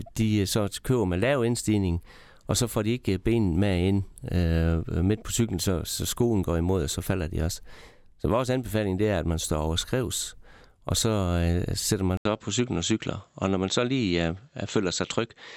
de så kører med lav indstigning, og så får de ikke øh, benen med ind øh, midt på cyklen, så, så skoen går imod, og så falder de også. Så vores anbefaling, det er, at man står over skrives, og så øh, sætter man sig op på cyklen og cykler. Og når man så lige øh, føler sig tryg,